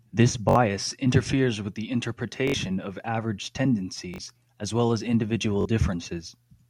This bias interferes with the interpretation of average tendencies as well as individual differences.